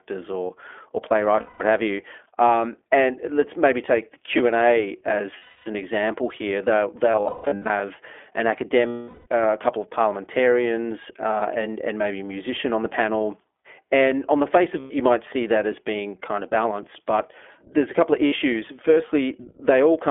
actors or or playwrights what have you. Um, and let's maybe take the Q and A as an example here. They'll they'll often have an academic, uh, a couple of parliamentarians, uh, and and maybe a musician on the panel and on the face of you might see that as being kind of balanced, but there's a couple of issues. Firstly, they all come